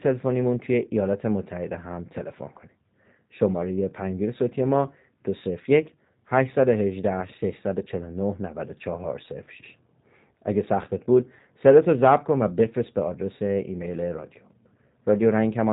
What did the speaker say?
تلفنیمون توی ایالات متحده هم تلفن کنی. شماره پیامگیر صوتی ما 201 818 649 9406 اگه سختت بود صداتو ضبط کن و بفرست به آدرس ایمیل رادیو رادیو رنگ